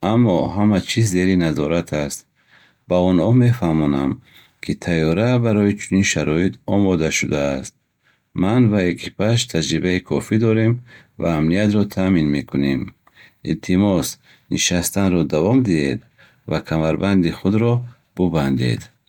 аммо ҳама чиз зери назорат аст. Ба онҳо мефаҳмонам, ки тайёра барои чунин шароит омода шудааст. Ман ва экипаж таҷрибаи кофӣ дорем ва амниятро таъмин мекунем. Илтимос, нишастанро давом диҳед ва камарбанди худро бубандед.